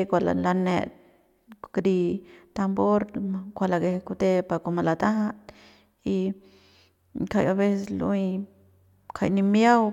kua lanet kari tambor kua lakeje kute pa kua malatajat y ngajay abecés lu'uey kjay nimiau